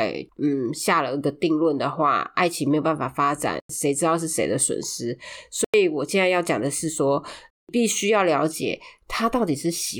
嗯，下了一个定论的话，爱情没有办法发展，谁知道是谁的损失？所以我现在要讲的是说，必须要了解他到底是喜